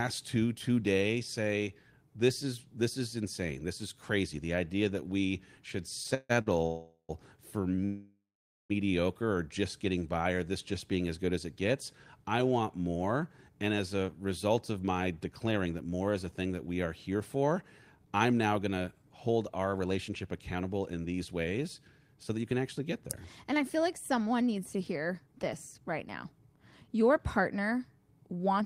has to today say, this is this is insane. This is crazy. The idea that we should settle for mediocre or just getting by or this just being as good as it gets. I want more. And as a result of my declaring that more is a thing that we are here for, I'm now going to hold our relationship accountable in these ways so that you can actually get there. And I feel like someone needs to hear this right now. Your partner